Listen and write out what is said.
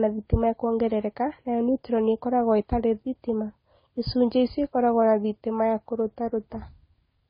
na thitima ya kuongerereka, nayo neutroni ikoragwo itarĩ thitima. Icunji icio ikoragwo na thitima ya kũrutaruta.